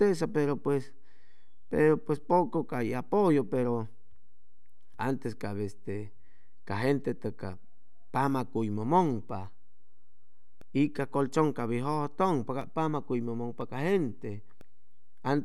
teza pero pues pero pues poco cay apoyo pero antes cap este ca gente tʉg cap pama cuymʉ mʉŋpa ig ca colchon cap hʉy jʉjʉtʉŋpa cap pama cuymʉ mʉŋpa ca gente antes